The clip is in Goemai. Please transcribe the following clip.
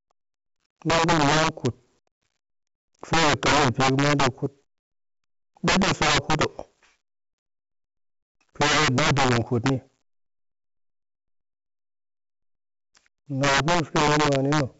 man dega̱ mang ƙut ga̱fe ga̱ ƙal depe muan dega̱ ƙut, ɓet na̱ sok a ƙuto pa̱ epmuk dega̱ ƙut ni, na bi ga̱fe detong muani na̱